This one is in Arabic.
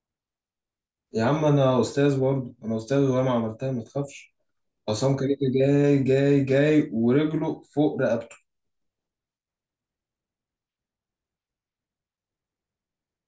يا عم انا استاذ برضه انا استاذ وهي ما عملتها ما تخافش عصام كريك جاي جاي جاي ورجله فوق رقبته